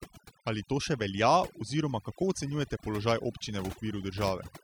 Ali to še velja oziroma kako ocenjujete položaj občine v okviru države?